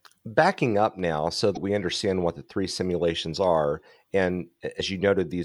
backing up now so we understand what the three simulations are and as you noted, these